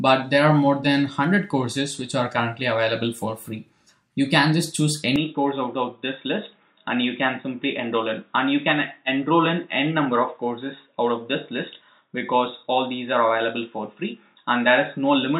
but there are more than 100 courses which are currently available for free. You can just choose any course out of this list and you can simply enroll in and you can enroll in n number of courses out of this list because all these are available for free and there is no limit